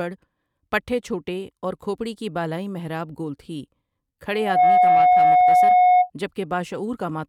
بڑٓ، پٹھے چھوٹے اور کھوپڑی کی بالائی محراب گول تھی کھڑے آدمی کا ماتھا مختصر جب کہ باشعور کا